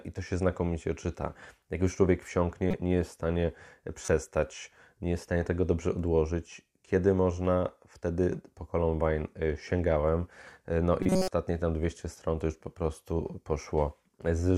i to się znakomicie czyta. Jak już człowiek wsiąknie, nie jest w stanie przestać, nie jest w stanie tego dobrze odłożyć. Kiedy można, wtedy po Columbine y, sięgałem. Y, no i ostatnie tam 200 stron to już po prostu poszło z